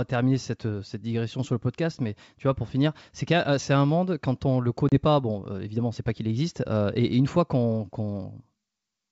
terminer cette, cette digression sur le podcast, mais tu vois, pour finir, c'est euh, c'est un monde quand on le connaît pas. Bon, euh, évidemment, c'est pas qu'il existe. et, une fois qu'on qu'on